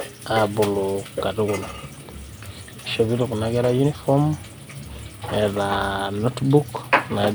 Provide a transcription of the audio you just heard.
abulu katukul. Ishopito kuna kera uniform, eeta notebook